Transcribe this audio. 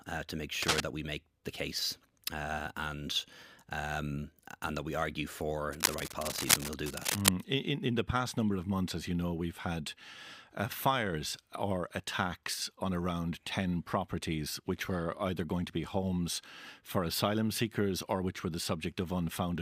to make sure that we make the case. and um, and that we argue for the right policies, and we'll do that. Mm. In, in the past number of months, as you know, we've had uh, fires or attacks on around 10 properties, which were either going to be homes for asylum seekers or which were the subject of unfounded